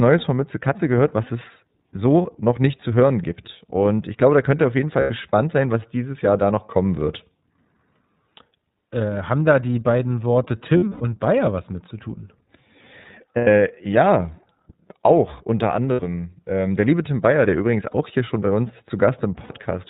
Neues von Mütze Katze gehört, was es so noch nicht zu hören gibt. Und ich glaube, da könnt ihr auf jeden Fall gespannt sein, was dieses Jahr da noch kommen wird. Äh, haben da die beiden Worte Tim und Bayer was mit zu tun? Äh, ja, auch, unter anderem. Ähm, der liebe Tim Bayer, der übrigens auch hier schon bei uns zu Gast im Podcast